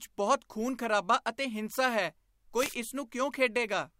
ਬਹੁਤ ਖੂਨ ਖ਼ਰਾਬਾ ਅਤੇ ਹਿੰਸਾ ਹੈ। ਕੋਈ ਇਸ ਨੂੰ ਕਿਉਂ ਖੇਡੇਗਾ?